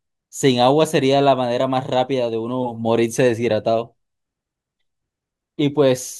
sin agua sería la manera más rápida de uno morirse deshidratado. Y pues